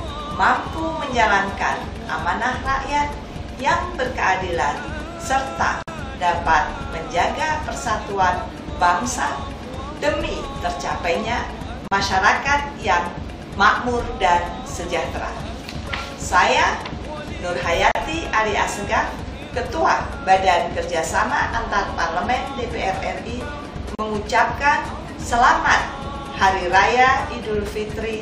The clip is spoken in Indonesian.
mampu menjalankan amanah rakyat yang berkeadilan serta dapat menjaga persatuan bangsa demi tercapainya masyarakat yang makmur dan sejahtera. Saya Nur Hayati Ali Asengga, Ketua Badan Kerjasama Antar Parlemen DPR RI mengucapkan selamat Hari Raya Idul Fitri